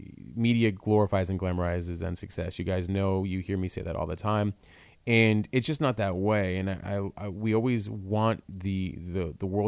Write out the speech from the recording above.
media glorifies and glamorizes and success. You guys know, you hear me say that all the time and it's just not that way. And I, I, I, we always want the, the the world